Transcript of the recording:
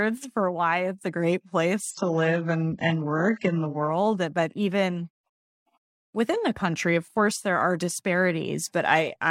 for why it's a great place to live and, and work in the world but even within the country of course there are disparities but i